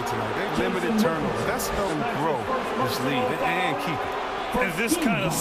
tonight. They've limited turnovers. That's helped them grow this lead and keep it. And this kind